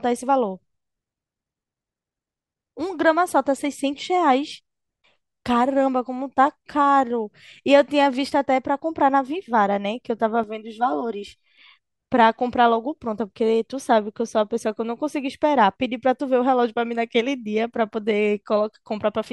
tá esse valor. Um grama só tá 600 reais. Caramba, como tá caro. E eu tinha visto até para comprar na Vivara, né? Que eu tava vendo os valores. pra comprar logo pronta, porque tu sabe que eu sou a pessoa que eu não consigo esperar. Pedi pra tu ver o relógio pra mim naquele dia, pra poder colocar, comprar pra